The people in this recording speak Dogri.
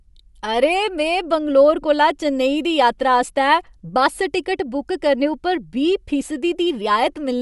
अरे! में बैंगलोर कोला चेन्नई दी यात्रा आस्तै बस्स टिकट बुक करने उप्पर बीह् फीसदी दी रियायत मिलने